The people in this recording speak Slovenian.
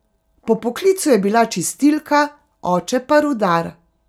Po poklicu je bila čistilka, oče pa rudar.